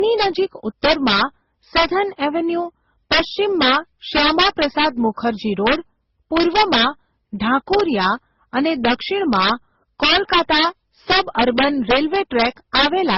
નજીક ઉત્તરમાં southern avenue, પશ્ચિમમાં શ્યામાપ્રસાદ મુખર્જી રોડ, પૂર્વમાં ઢાકુરિયા અને દક્ષિણમાં કોલકાતા સબઅર્બન રેલવે ટ્રેક આવેલા